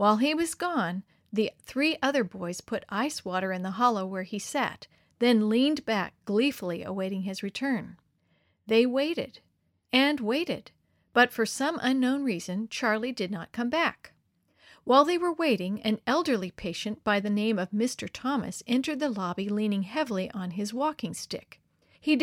While he was gone, the three other boys put ice water in the hollow where he sat, then leaned back gleefully awaiting his return. They waited and waited, but for some unknown reason Charlie did not come back. While they were waiting, an elderly patient by the name of Mr. Thomas entered the lobby leaning heavily on his walking stick. He